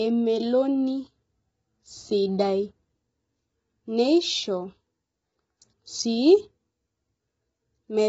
emeloni sidai, nisho sii